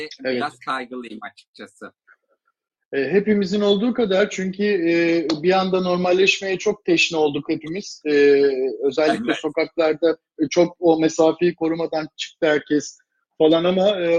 evet. biraz kaygılıyım açıkçası. E, hepimizin olduğu kadar çünkü e, bir anda normalleşmeye çok teşne olduk hepimiz. E, özellikle sokaklarda çok o mesafeyi korumadan çıktı herkes falan ama